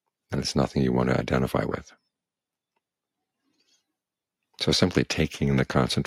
And it's nothing you want to identify with. So simply taking the concentration